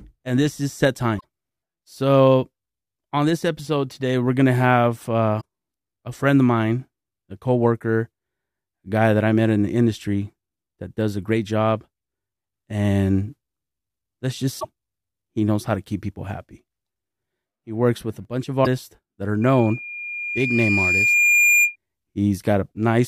And this is Set Times. So, on this episode today, we're going to have uh, a friend of mine, a co worker, a guy that I met in the industry that does a great job. And let's just he knows how to keep people happy. He works with a bunch of artists that are known, big name artists. He's got a nice